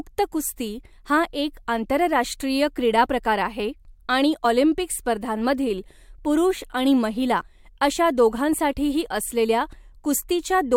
मुक्त कुस्ती हा एक आंतरराष्ट्रीय क्रीडाप्रकार आहे आणि ऑलिम्पिक स्पर्धांमधील पुरुष आणि महिला अशा दोघांसाठीही असलेल्या कुस्तीच्या